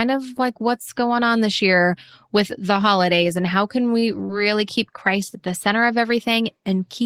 of like what's going on this year with the holidays and how can we really keep Christ at the center of everything and keep